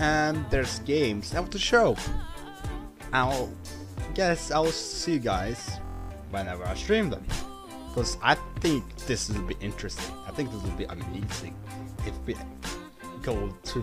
and there's games of to show. I'll guess I'll see you guys whenever I stream them. Because I think this will be interesting. I think this will be amazing if we go too